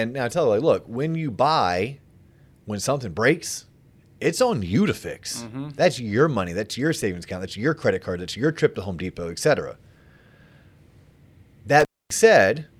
now I tell her, like, look, when you buy, when something breaks, it's on you to fix. Mm-hmm. That's your money. That's your savings account. That's your credit card. That's your trip to Home Depot, etc. That said,